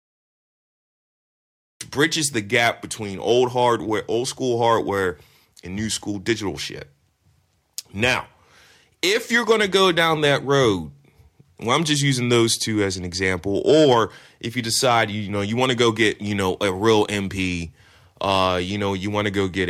which bridges the gap between old hardware, old school hardware, and new school digital shit. Now, if you're going to go down that road, well, I'm just using those two as an example. Or if you decide, you know, you want to go get, you know, a real MP, uh, you know, you want to go get